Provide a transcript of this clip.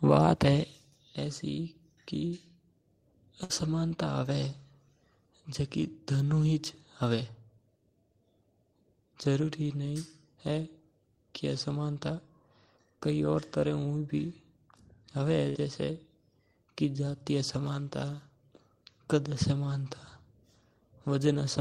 वात ह ऐडी की असमानता हुवे जीकी धन हु हुया करे। जरूरी नी ह की असमानता कई तरह हु भी हु सके जैसे जाति असमानता कद असमानता